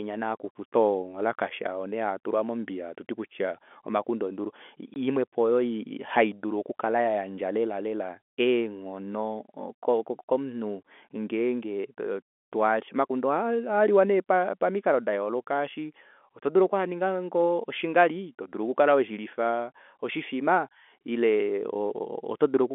enya nee akukutu omuwalakasha oo nee hatulwa mombiya hatuti kutya omakunde ondulu oimwepo oyo haidulu okukala yayandja lela lela eenghono koumunhu ngenge twaali omakunde ohaaliwa nee pamikalo dayooloka oto dulu okwaninga oshingali todulu okukala weshilifa oshifima ile otodulu